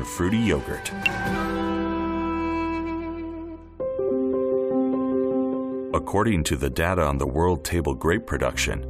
fruity yogurt. According to the data on the World Table Grape Production,